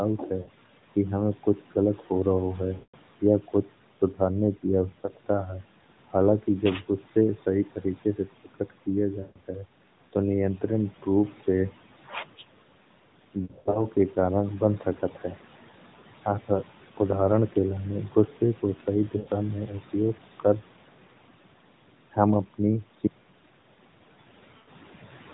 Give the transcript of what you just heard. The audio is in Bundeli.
बतावत है कि हमें कुछ गलत हो रहो है या कुछ सुधारने की आवश्यकता है। हालांकि, जब गुस्से सही तरीके से प्रकट किया जात है। तो नियंत्रण रूप से बदलाव के कारण बन सकत है। उदाहरण के ल्याने गुस्से को सही दिशा में उपयोग कर, हम अपनी